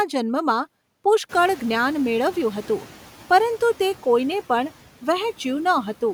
જન્મમાં પુષ્કળ જ્ઞાન મેળવ્યું હતું, પરંતુ તે કોઈને પણ વહેંચ્યું ન હતું.